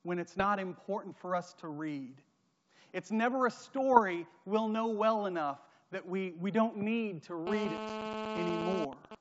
when it's not important for us to read. It's never a story we'll know well enough that we, we don't need to read it anymore.